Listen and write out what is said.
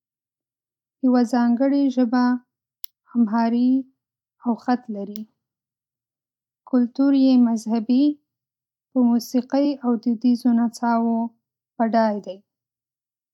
یوه ځانګړې ژبه (امهاري) او خط لري. کلتور یې مذهبي، په موسیقۍ، او دودیزو نڅاوو بډای دی.